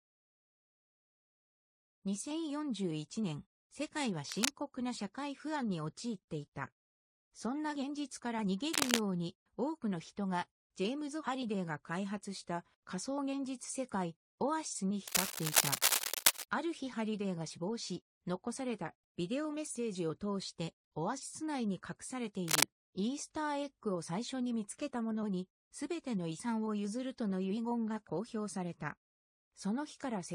2041年、世界は深刻な社会不安に陥っていた。そんな現実から逃げるように多くの人がジェームズ・ハリデーが開発した仮想現実世界オアシスに浸っていた。ある日ハリデーが死亡し、残されたビデオメッセージを通してオアシス内に隠されているイースターエッグを最初に見つけた者にすべての遺産を譲るとの遺言が公表された。その日から世